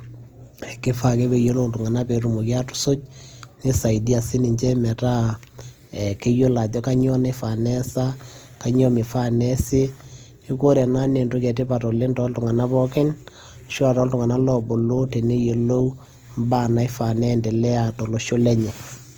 kifaa ake pee eyiolou iltunganak pee etumoi aatusuj. kisaidia sii ninche metaa keyiolo ajo kainyioo naifaa pee eesa, kainyioo mifaa neesi, neeku ore ena naa enttoki etipat oleng tooltunganak pookin, ashu aa tooltunganak loifaa neyiolou imbaa naifaa pee endelea tolosho lenye.